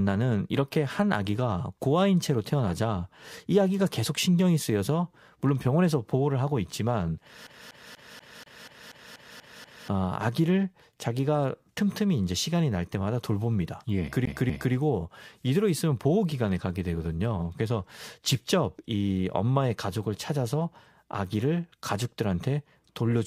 안나는 이렇게 한 아기가 고아인 채로 태어나자 이 아기가 계속 신경이 쓰여서 물론 병원에서 보호를 하고 있지만 어, 아기를 자기가 틈틈이 이제 시간이 날 때마다 돌봅니다. 예. 그리고 이대로 있으면 보호 기간에 가게 되거든요. 그래서 직접 이 엄마의 가족을 찾아서 아기를 가족들한테